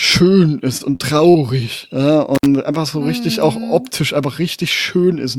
schön ist und traurig ja, und einfach so richtig auch mhm. optisch einfach richtig schön ist in